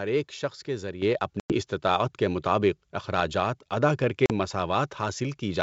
ہر ایک شخص کے ذریعے اپنی استطاعت کے مطابق اخراجات ادا کر کے مساوات حاصل کی